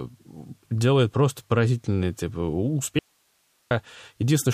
делает просто поразительные типа, успехи. пока единственное,